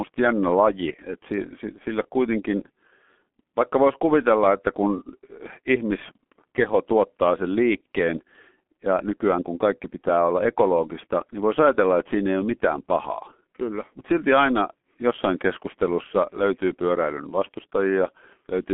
musta jännä laji, että si, si, sillä kuitenkin – vaikka voisi kuvitella, että kun eh, ihmiskeho tuottaa sen liikkeen ja nykyään kun kaikki pitää olla ekologista, niin voisi ajatella, että siinä ei ole mitään pahaa. Kyllä. Mutta silti aina jossain keskustelussa löytyy pyöräilyn vastustajia, löytyy